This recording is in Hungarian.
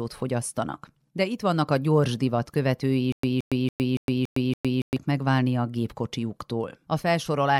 fogyasztanak de itt vannak a gyors divat követői megválni a gépkocsiuktól. A felsorolásnak